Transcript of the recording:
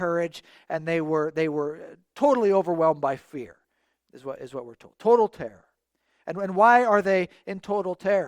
courage and they were, they were uh, totally overwhelmed by fear, is what, is what we're told. Total terror. And, and why are they in total terror?